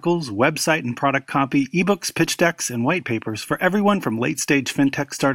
articles, website and product copy, ebooks, pitch decks, and white papers for everyone from late stage fintech